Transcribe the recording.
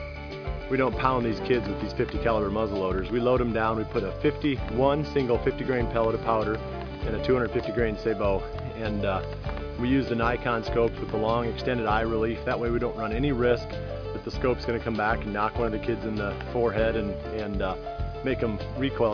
We don't pound these kids with these 50 caliber muzzle loaders. We load them down, we put a 51 single 50 grain pellet of powder and a 250 grain sabot. And uh, we use the Nikon scopes with the long extended eye relief. That way we don't run any risk that the scope's gonna come back and knock one of the kids in the forehead and, and uh, make them recoil